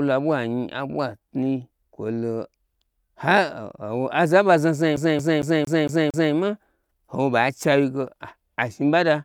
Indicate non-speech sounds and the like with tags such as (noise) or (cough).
lo aɓwa nyi abwa tnu kwoilo har (hesitation) o aza n ɓa znazna nyi ma hawo ɓai cha wyi ge achni ɓa da